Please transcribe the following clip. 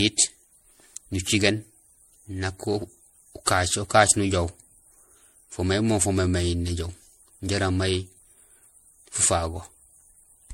nucigéén nak ukaac nujoow, fo may mo foomé may néjoow jaraam may fufago.